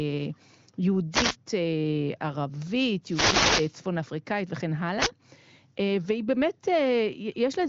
יהודית ערבית, יהודית צפון אפריקאית וכן הלאה. והיא באמת, יש לה